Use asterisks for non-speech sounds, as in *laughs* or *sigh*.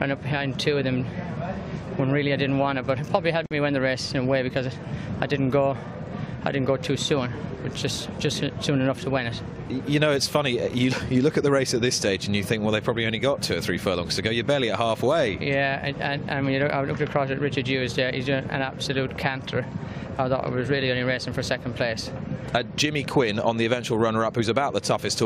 Ran up behind two of them when really I didn't want it, but it probably had me win the race in a way because I didn't go. I didn't go too soon, but just just soon enough to win it. You know, it's funny. Uh, you *laughs* you look at the race at this stage and you think, well, they probably only got two or three furlongs to go. You're barely at halfway. Yeah, and, and, and when you look, I looked across at Richard Hughes there. He's an absolute canter. I thought I was really only racing for second place. Uh, Jimmy Quinn, on the eventual runner-up, who's about the toughest